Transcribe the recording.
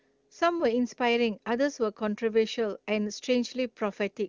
some were inspiring others were controversial and strangely prophetic